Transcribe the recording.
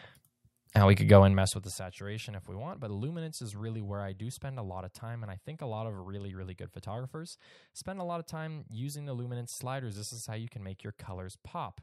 Now we could go and mess with the saturation if we want, but luminance is really where I do spend a lot of time. And I think a lot of really, really good photographers spend a lot of time using the luminance sliders. This is how you can make your colors pop.